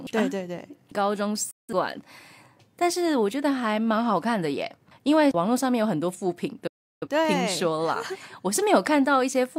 对对对，高中四冠，但是我觉得还蛮好看的耶。因为网络上面有很多副评，对听说啦，我是没有看到一些副